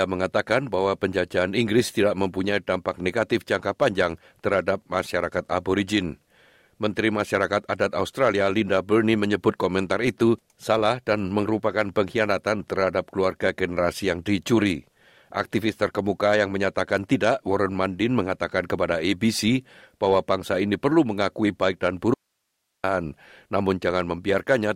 mengatakan bahwa penjajahan Inggris tidak mempunyai dampak negatif jangka panjang terhadap masyarakat aborigin. Menteri Masyarakat Adat Australia Linda Burney menyebut komentar itu salah dan merupakan pengkhianatan terhadap keluarga generasi yang dicuri. Aktivis terkemuka yang menyatakan tidak, Warren Mandin mengatakan kepada ABC bahwa bangsa ini perlu mengakui baik dan buruknya penjajahan, namun jangan membiarkannya